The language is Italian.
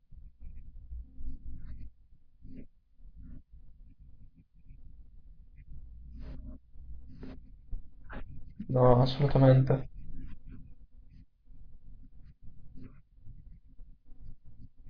No, assolutamente.